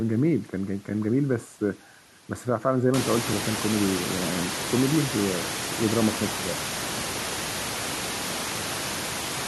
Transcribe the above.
جميل كان كان كان جميل بس بس فعلا زي ما انت قلت هو كان كوميدي و- يعني يعني كوميدي و- ودراما في نفس الوقت